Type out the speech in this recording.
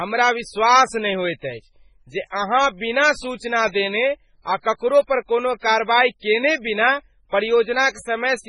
हमरा विश्वास नहि होइत अछि जे अहाँ बिना सूचना देने आ ककरो पर कोनो कार्रवाई केने बिना परियोजनाक समय